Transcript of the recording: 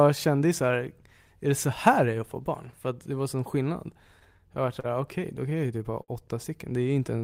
jag kände ju här, är det så här det är att få barn? För att det var sån skillnad. Jag har varit såhär, okej, okay, då kan jag ju typ ha åtta stycken. Det är ju inte